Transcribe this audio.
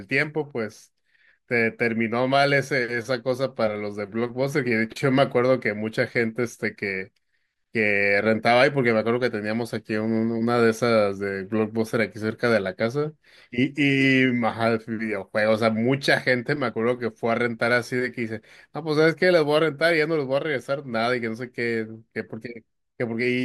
tiempo, pues te terminó mal ese, esa cosa para los de Blockbuster. Y de hecho me acuerdo que mucha gente este, que, que rentaba ahí, porque me acuerdo que teníamos aquí un- un- una de esas de Blockbuster aquí cerca de la casa. Y, y ajá, videojuegos, o sea, mucha gente me acuerdo que fue a rentar así de que dice, ah, pues sabes que les voy a rentar y ya no les voy a regresar nada y que no sé qué, que porque, que porque